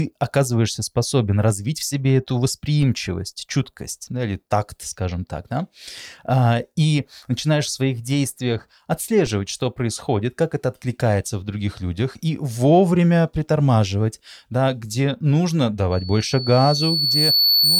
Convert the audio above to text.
оказываешься способен развить в себе эту восприимчивость, чуткость, да, или такт, скажем так, да, а, и начинаешь в своих действиях отслеживать, что происходит, как это откликается в других людях, и вовремя притормаживать, да, где нужно давать больше газу, где